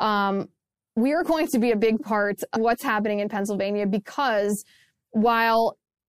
Um, we are going to be a big part what's happening in Pennsylvania because while